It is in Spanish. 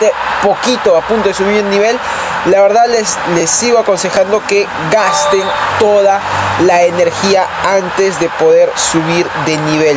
poquito a punto de subir nivel, la verdad les, les sigo aconsejando que gasten toda la energía antes de poder subir de nivel,